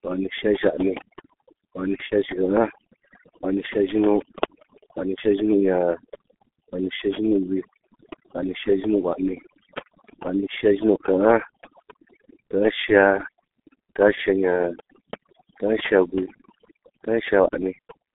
ba'ninj xihia cha'ninj, ba'ninj xihia chika'ánj, ba'ninj xihia chinun', ba'ninj xihia chinun' ñan, ba'ninj xihia chinun' bij, ba'ninj xihia chinun' ba'ninj, ba'ninj xihia chinun' ka'ánj, ka'ánj xihia, ka'ánj xihia ñan, ka'ánj xihia bij, ka'ánj xihia ba'ninj,